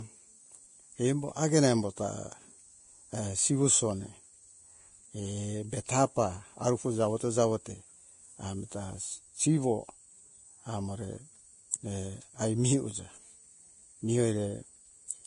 embo hagen embo ta e siwo sona embe tapa arufo zawoto zawote amta siwo amore e aimihiuza mi here